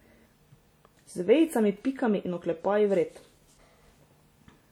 Z vejicami pikami in oklepaji vred.